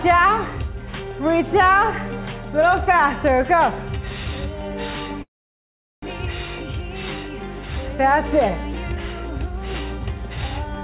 out, reach out. A little faster, go. That's it.